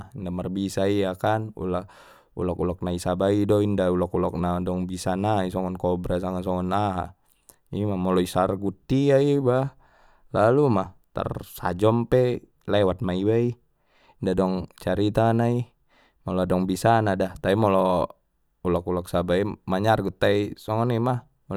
inda marbisa ia kan pula ulok ulok na i sabai do inda ulok ulok na dong bisa nai songon kobra sanga songon aha ima molu isargut ia iba lalu ma tarsajom pe lewat ma iba i inda dong caritana i molo dong bisana da tai molo ulok ulok saba i manyargut tai songoni ma molo